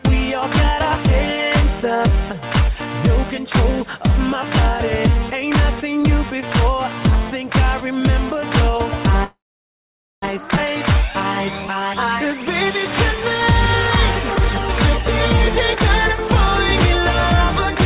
we all got our hands up. No control of my body. Ain't I seen you before? I think I remember those eyes, eyes, eyes, eyes. eyes. Cause baby tonight.